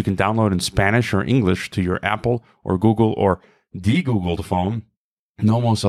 you can download in Spanish or English to your Apple or Google or de-Googled phone. Nomos